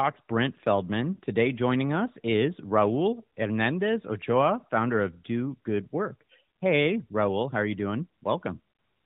Brent Feldman. Today joining us is Raul Hernandez Ochoa, founder of Do Good Work. Hey, Raul, how are you doing? Welcome.